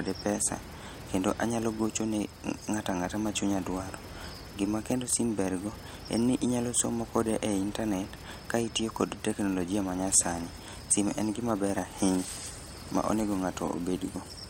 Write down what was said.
kode pesa kendo anyalo gochone ng'ato ang'ata ma chunya dwaro. Gi ma kendo sim ber go en ni inyalo somo kode e intanet ka itiyo kod teknolojia ma nyasani. Simo en gi ma ber ahinya ma onego ng'ato obed go.